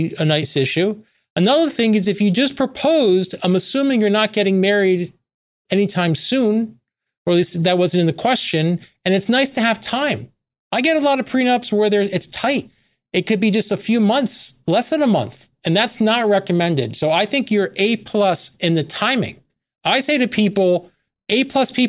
a nice issue. Another thing is if you just proposed, I'm assuming you're not getting married anytime soon or at least that wasn't in the question. And it's nice to have time. I get a lot of prenups where it's tight. It could be just a few months, less than a month, and that's not recommended. So I think you're A plus in the timing. I say to people, A plus people